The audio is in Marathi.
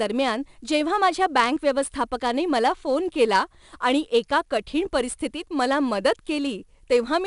जेव्हा माझ्या बँक व्यवस्थापकाने मला फोन केला आणि एका कठीण परिस्थितीत मला मदत केली तेव्हा मी